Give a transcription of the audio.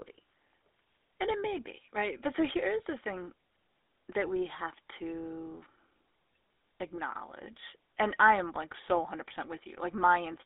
And it may be, right? But so here's the thing that we have to acknowledge. And I am like so 100% with you. Like my instincts,